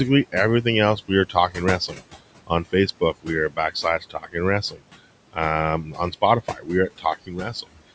everything else, we are Talking Wrestling. On Facebook, we are backslash Talking Wrestling. Um, on Spotify, we are at Talking Wrestling.